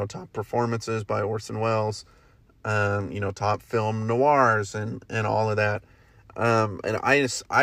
top performances by Orson Welles. Um, you know, top film noirs and and all of that. Um, and I just I